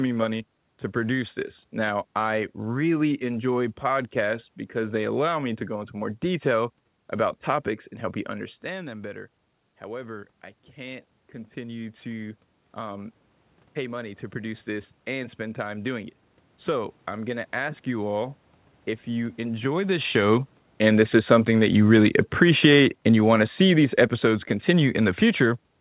me money to produce this. Now, I really enjoy podcasts because they allow me to go into more detail about topics and help you understand them better. However, I can't continue to um, pay money to produce this and spend time doing it. So I'm going to ask you all if you enjoy this show, and this is something that you really appreciate and you want to see these episodes continue in the future,